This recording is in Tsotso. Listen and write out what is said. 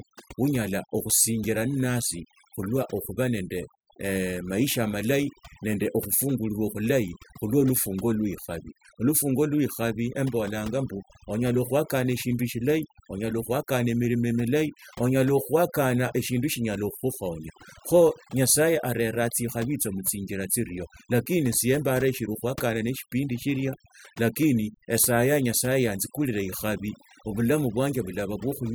onyola okusinyira nnase khulwa okhuba nende omaisha amalahi nnase khulwa okhuba nende omaisha amalahi nende okhufungirwa khulahi khulwo lufunguo lwe ikhabi lufunguo lwa ikhabi embolanga mbu onyala khuakona nandi shilahi onyala khuakana ne milimo milahi onyala khuakana ni shindu shinyala khukhukhonya kho nyasaye area tsikhabi tsio khutsinzira tsirio lakini sie mbaraa shili khuakana ne shipindi shilia lakini esayaa nyasaye aneikuriru ikhabi obulamu bwanja bulaba bwo